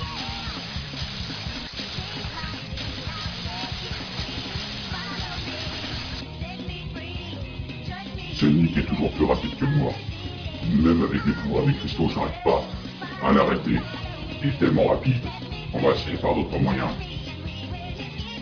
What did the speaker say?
qui est toujours plus rapide que moi. Même avec les pouvoirs des cristaux, je pas à l'arrêter. Il est tellement rapide, on va essayer par d'autres moyens.